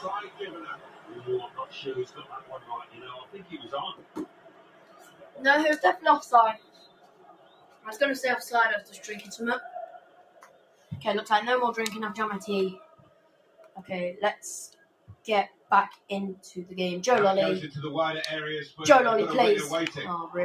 Offside given up. Ooh, I'm not sure he's got that one right, you know. I think he was on. No, he was definitely offside. I was going to stay outside, I was just drinking something. Okay, looks like no more drinking, I've drank my tea. Okay, let's get back into the game. Joe Lolley. Joe Lolley please. Oh, really?